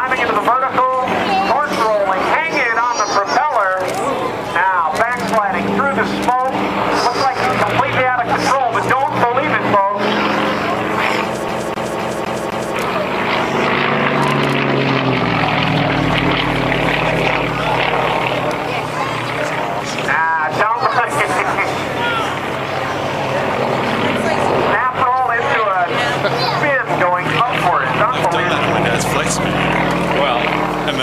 smoke. Looks like completely out of control, but don't believe it, ah, don't into a spin going upward. It's unbelievable. That's flexible. Well, and then